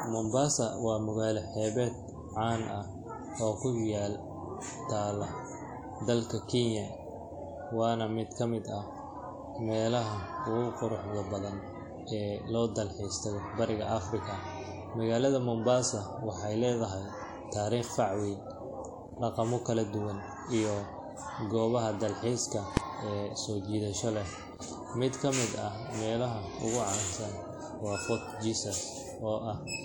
Mombasa waa magaalo xeebeed caan ah oo ku taalla dalka Kenya, waana mid ka mid ah meelaha ugu quruxda badan ee loo dalxiis tago Bariga Afrika. Magaalada Mombasa waxay leedahay taariikh fac weyn, dhaqamo kala duwan, iyo goobaha dalxiiska ee soo jiidashada leh. Mid ka mid ah meelaha ugu caansan waa Fort Jesus, oo ah